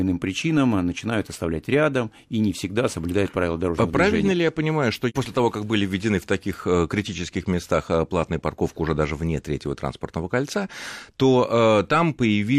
иным причинам начинают оставлять рядом и не всегда соблюдают правила а дорожного Правильно движения. Правильно ли я понимаю, что после того, как были введены в таких э, критических местах э, платная парковка уже даже вне третьего транспортного кольца, то э, там появились